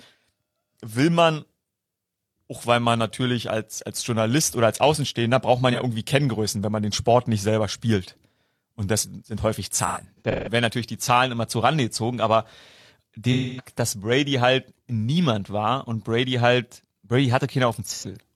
will man, auch weil man natürlich als, als Journalist oder als Außenstehender braucht man irgendwie Kenngrößen, wenn man den Sport nicht selber spielt. Und das sind häufig Zahlen. Deshalb werden natürlich die Zahlen immer zu gezogen, aber den dass Brady halt niemand war und Brady halt Brady hatte keiner auf dem Zettel